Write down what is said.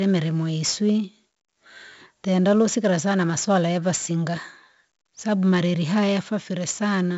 mirimo yisu. tenda lusikira sana masuala yavasinge varire kwasababu mareri haha yafafire sana.